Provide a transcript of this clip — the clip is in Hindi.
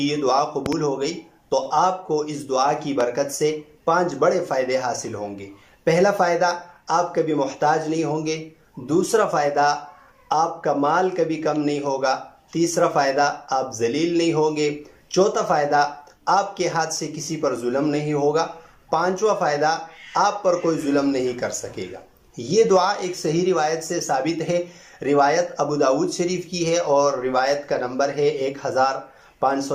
ये दुआ कबूल हो गई तो आपको इस दुआ की बरकत से पांच बड़े फायदे हासिल होंगे पहला फायदा आप कभी मोहताज नहीं होंगे दूसरा फायदा आपका माल कभी कम नहीं होगा तीसरा फायदा आप जलील नहीं होंगे चौथा फायदा आपके हाथ से किसी पर जुल्म नहीं होगा पांचवा फायदा आप पर कोई जुल्म नहीं कर सकेगा ये दुआ एक सही रिवायत से साबित है रिवायत अबू दाऊद शरीफ की है और रिवायत का नंबर है एक हज़ार पाँच सौ